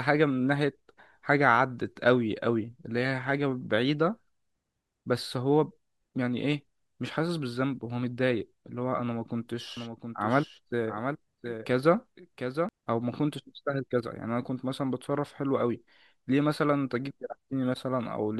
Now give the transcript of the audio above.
حاجة من ناحية حاجة عدت قوي قوي اللي هي حاجة بعيدة بس هو يعني ايه مش حاسس بالذنب هو متضايق اللي هو انا ما كنتش عملت كذا او ما كنتش مستاهل كذا يعني انا كنت مثلا بتصرف حلو قوي ليه مثلا انت جيت جرحتني مثلا او